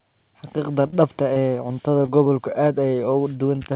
Xaqiiqda dhabta ah ee cuntada gobolku aad ayay uga duwan